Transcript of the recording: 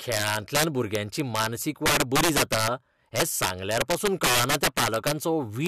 खेळांतल्यान भुरग्यांची मानसीक वाड बरी जाता हें सांगल्यारपासून कळना त्या पालकांचो वीट